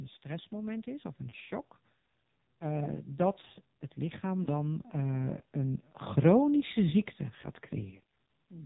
stressmoment is of een shock... Eh, dat het lichaam dan eh, een chronische ziekte gaat creëren. Mhm.